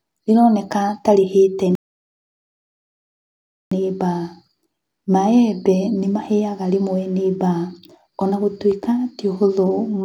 rĩroneka ta rĩhĩte nĩ mbaa. Maembe nĩmahĩaga rĩmwe nĩ mbaa. Ona gũtuĩka ti ũhũthũ